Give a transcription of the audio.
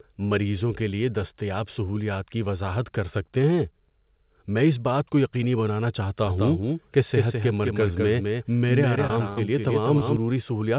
مریضوں کے لیے دستیاب سہولیات کی وضاحت کر سکتے ہیں؟ میں اس بات کو یقینی بنانا چاہتا ہوں کہ صحت کے مرکز میں میرے آرام کے لیے تمام ضروری سہولیات